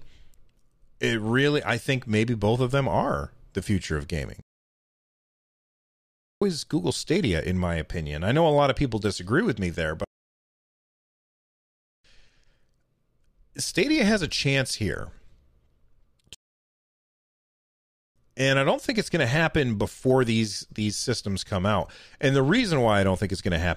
It really, I think maybe both of them are the future of gaming. is Google Stadia, in my opinion. I know a lot of people disagree with me there, but Stadia has a chance here to And I don't think it's going to happen before these these systems come out. And the reason why I don't think it's going to happen